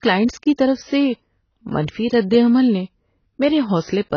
clients کی طرف سے منفی رد عمل نے میرے حوصلے